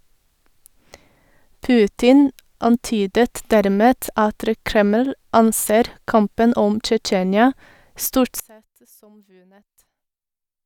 Putin antydet dermed at Kreml anser kampen om Tsjetsjenia stort sett som vunnet.